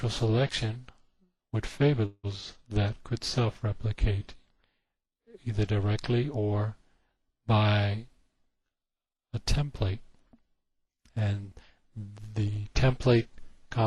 selection would favor those that could self-replicate either directly or by a template and the template